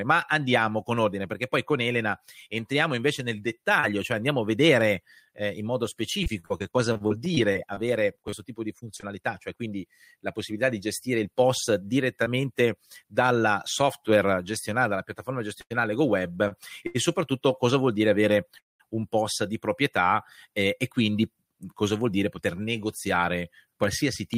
Ma andiamo con ordine, perché poi con Elena entriamo invece nel dettaglio, cioè andiamo a vedere eh, in modo specifico che cosa vuol dire avere questo tipo di funzionalità, cioè quindi la possibilità di gestire il POS direttamente dalla software gestionale, dalla piattaforma gestionale GoWeb e soprattutto cosa vuol dire avere un POS di proprietà eh, e quindi cosa vuol dire poter negoziare qualsiasi tipo di